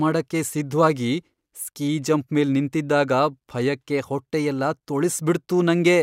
ಮಾಡಕ್ಕೆ ಸಿದ್ಧ್ವಾಗಿ ski jump ಮೇಲ್ ನಿಂತಿದ್ದಾಗ ಭಯಕ್ಕೆ ಹೊಟ್ಟೆಯೆಲ್ಲ ತೊಳ್ಸ್ಬಿಡ್ತು ನಂಗೆ.